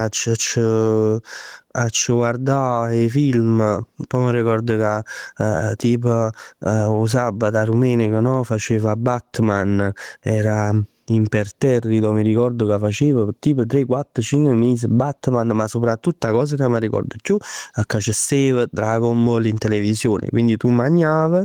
c'-c', a c' guardà 'e film. Pò m'arricord tipo 'o sabato 'a domenica facev Batman, era imperterrito. M'arricord ca facev tipo tre, quatt, cinc mesi Batman. Ma soprattutto 'a cosa che m'arricord 'e chiù è ca c' stev Dragon Ball in televisione. Quindi tu magnav,